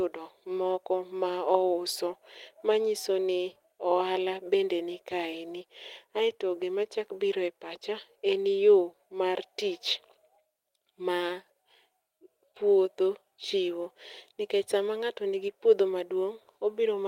yudo moko ma ouso, manyiso ni ohala bende nikaeni. Aeto gimachak biro e pacha en yo mar tich ma puodho chiwo nikech sama ng'ato nigi puodho maduong' obiro